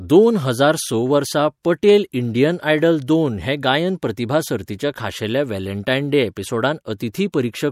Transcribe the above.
दोन हजार स वर्सा पटेल इंडियन आयडल दोन हे गायन प्रतिभा सर्तीच्या खाशेल्या व्हॅलेंटायन डे एपिसोडांत अतिथी परीक्षक